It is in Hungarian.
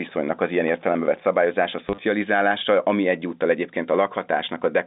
jogviszonynak az ilyen értelembe vett szabályozása, szocializálása, ami egyúttal egyébként a lakhatásnak a